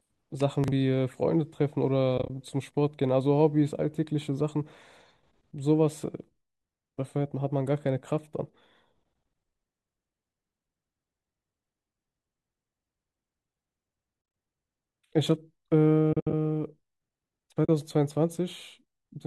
Sachen wie äh, Freunde treffen oder zum Sport gehen, also Hobbys, alltägliche Sachen, sowas, äh, dafür hat man, hat man gar keine Kraft dann. Ich habe äh, 2022 den